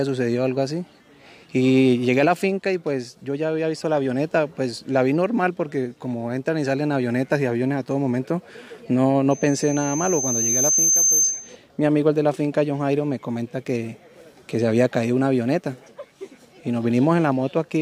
sucedido algo así. Y llegué a la finca y pues yo ya había visto la avioneta, pues la vi normal porque como entran y salen avionetas y aviones a todo momento, no, no pensé nada malo. Cuando llegué a la finca, pues mi amigo el de la finca, John Jairo, me comenta que, se había caído una avioneta. Y nos vinimos en la moto aquí